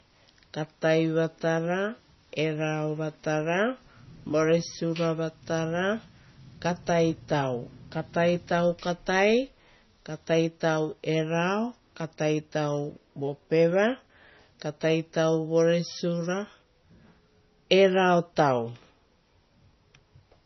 katai vatara erao vatara vopeva vatara voresiura vatara katai tau katai tau katai katai tau erao katai tau vopeva katai tau voresiura erao tau